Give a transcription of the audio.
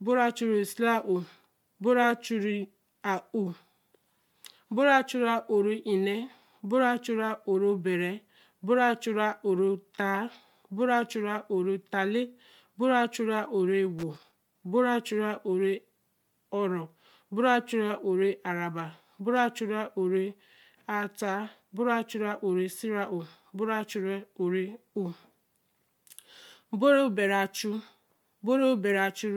obo ree a-chuu re nne obo ree a-chuu re bere obo ree a-chuu re haa obo ree a-chuu re haa lee obo ree a-chuu re e wo obo ree a-chuu re ō ro obo ree a-chuu re aa ra ba obo ree a-chuu re aa haa obo ree a-chuu re sie ra ba obo ree a-chuu re ō ree ō obo ree bere a-chuu obo ree bere a-chuu